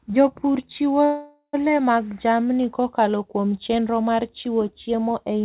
Jopur chiwo le mag jamni kokalo kuom chenro mar chiwo chiemo e